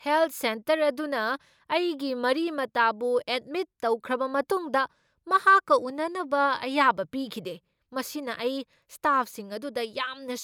Health centre ꯑꯗꯨꯅ ꯑꯩꯒꯤ ꯃꯔꯤ ꯃꯇꯥꯕꯨ ꯑꯦꯗꯃꯤꯠ ꯇꯧꯈ꯭ꯔꯕ ꯃꯇꯨꯡꯗ ꯃꯍꯥꯛꯀ ꯎꯅꯅꯕ ꯑꯌꯥꯕ ꯄꯤꯈꯤꯗꯦ꯫ ꯃꯁꯤꯅ ꯑꯩ ꯁ꯭ꯇꯥꯐꯁꯤꯡ ꯑꯗꯨꯗ ꯌꯥꯝꯅ